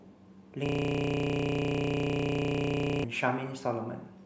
Ling and Charmaine Solomon